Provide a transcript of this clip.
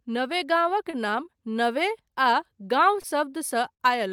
नवेगाँवक नाम 'नवे' आ 'गाँव' शब्दसँ आयल